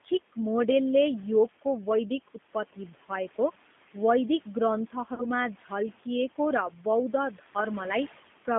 रैखिक मोडेलले योगको वैदिक उत्पत्ति भएको, वैदिक ग्रन्थहरूमा झल्किएको र बौद्ध धर्मलाई